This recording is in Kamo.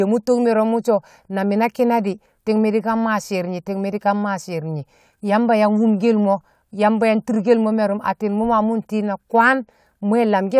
mṵ tok me̱rṵm mṵso̱ na mi̱ na ki̱na di̱ ti̱ng mi̱ di̱kan mmaashi̱i̱r nyi̱ ting mi̱ di̱kan maa shi̱i̱r nyi̱ yamba yang wumkel mo̱ yamba yang turkel mo̱ me̱rṵm atti̱n mṵ ma mṵ ti̱ na kwang mu̱ we̱ lamkel